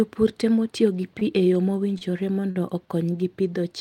Jopur temo tiyo gi pi e yo mowinjore mondo okonygi pidho